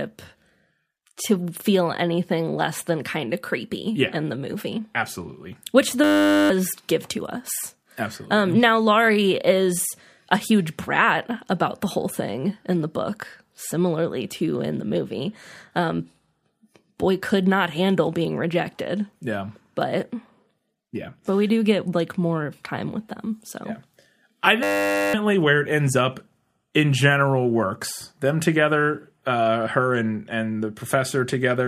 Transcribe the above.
to feel anything less than kind of creepy yeah. in the movie. Absolutely. Which the does give to us. Absolutely. Um, now, Laurie is a huge brat about the whole thing in the book, similarly to in the movie. Um, boy could not handle being rejected. Yeah. But yeah. But we do get like more time with them. So yeah. I think ultimately where it ends up in general works. Them together, uh, her and and the professor together.